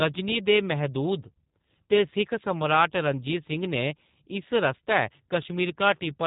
गजनी दे महमूद ते सिक्ख सम्राट रणजीत सिंह ने इस रस्तै कश्मीर घाटी